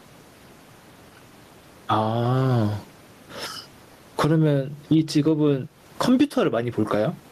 아, 그러면 이 직업은 컴퓨터를 많이 볼까요?